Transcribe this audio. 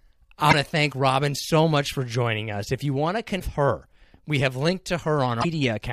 i to thank robin so much for joining us if you want to connect with her we have linked to her on media